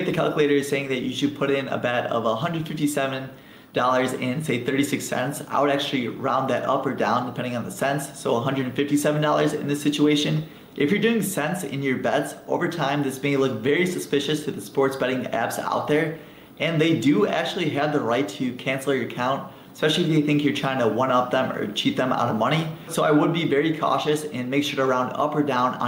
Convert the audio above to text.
if the calculator is saying that you should put in a bet of $157 and say 36 cents, I would actually round that up or down depending on the cents. So $157 in this situation if you're doing cents in your bets, over time this may look very suspicious to the sports betting apps out there, and they do actually have the right to cancel your account, especially if they think you're trying to one-up them or cheat them out of money. So I would be very cautious and make sure to round up or down on